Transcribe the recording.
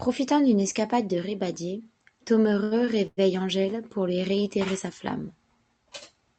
Profitant d'une escapade de Ribadier, Thommereux réveille Angèle pour lui réitérer sa flamme...